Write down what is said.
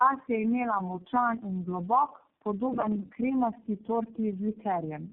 Glas je imela močan in globok, podoben kremasti torti z likerjem.